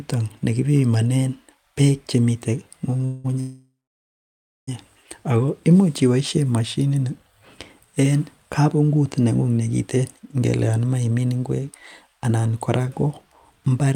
niton negibimoneen beek chemiten ngungunyeek ago imuch iboishen moshinit nii en kabunguut nenguung negiten ngele yoon imoe imiin ngweek anan ko imbaret